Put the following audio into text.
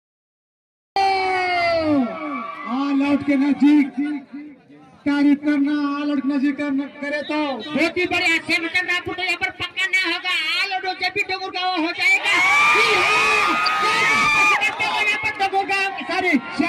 all out के नजीक तारीफ करना ऑल आउट नजीक करे तो बहुत ही बड़े अच्छे मतलब रामपुर को यहाँ पर पक्का पकाना होगा ऑल आउट जब भी डोगुर का हो जाएगा